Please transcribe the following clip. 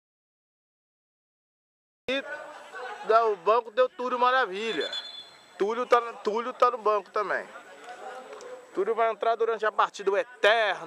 Baiano, e o banco deu Túlio Maravilha. Túlio tá, Túlio tá no banco também. Túlio vai entrar durante a partida o Eterno,